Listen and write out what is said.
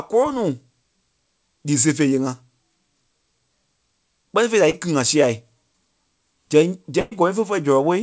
kôlo nuu lii sêei fé íyee ŋá. Kpɛ́ni fêi la í kili ŋa sîai, zɛŋ- zɛŋ í gɔ́lɔŋ ífe pɔ̂rii zɔlɔ ɓói